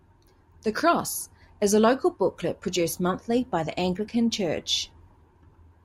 "The Cross" is a local booklet produced monthly by the Anglican church.